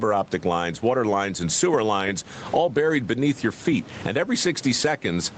optic lines, water lines, and sewer lines, all buried beneath your feet, and every 60 seconds,